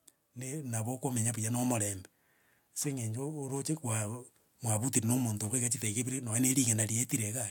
ne nabo okomenya buya na omorembe, ase eng'encho, ooroche kwaa mwabutire na omonto. iga iga chidaeka ibere, nonya na erigena riaetire iga aria,